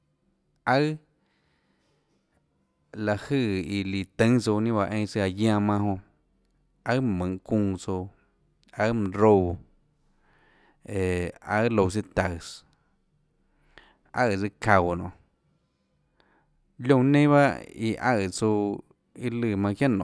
aùà láhå jøè iã líã tùnâ tsouã ninâ juáhå einã tsøã guianã manã jonã aùà mønhå çuunã tsouã aùà mønã roúã õõå aùà louã tsùâ taùås aøè tsøã çaúå nonê liónã neinâ bahâ iã aøè tsouã iâ lùã manã çiánà nonê